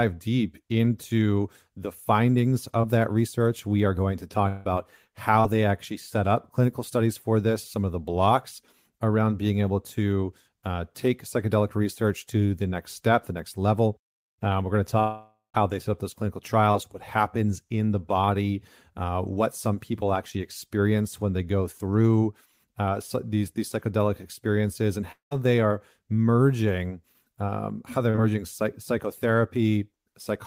dive deep into the findings of that research. We are going to talk about how they actually set up clinical studies for this, some of the blocks around being able to uh, take psychedelic research to the next step, the next level. Um, we're going to talk how they set up those clinical trials, what happens in the body, uh, what some people actually experience when they go through uh, so these these psychedelic experiences, and they are merging um, how they're merging psych- psychotherapy,